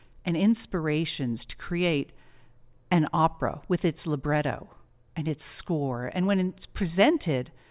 and inspirations to create an opera with its libretto and its score. And when it's presented,